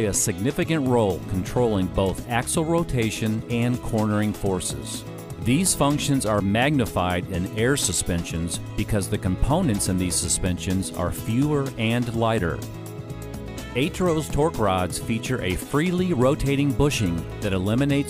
a significant role controlling both axle rotation and cornering forces. These functions are magnified in air suspensions because the components in these suspensions are fewer and lighter. Atro's torque rods feature a freely rotating bushing that eliminates